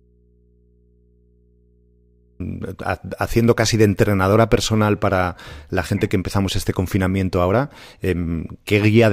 humor, mm, haciendo casi de entrenadora personal para la gente que empezamos este confinamiento ahora, em, ¿qué guía